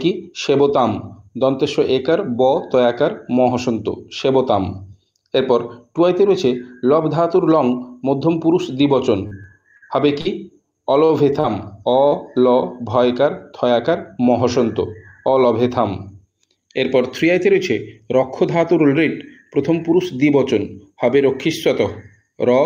কি সেবতাম দন্তেশ্ব একার ব তয়াকার মহসন্ত সেবতাম এরপর টুয়াইতে রয়েছে লব ধাতুর লং মধ্যম পুরুষ দ্বিবচন হবে কি অলভেথাম অ ল ভয়কার থয়াকার মহসন্ত অলভেথাম এরপর থ্রিয়াইতে রয়েছে রক্ষ ধাতুর রেট প্রথম পুরুষ দ্বিবচন হবে রক্ষিস্বত র